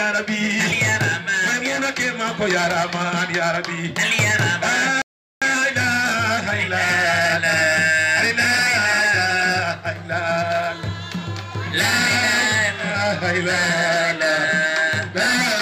Yarabi, Ali Araman, Yanakema, Yaraman, Yarabi, Ali Araman, Ila, Ila. الله لا إله إلا الله